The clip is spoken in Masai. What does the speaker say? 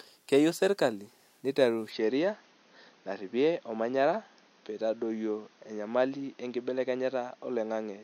keyieu serkali neiteru sheria naripie omanyara peitadoyuo enyamali enkibelekenyata oloingange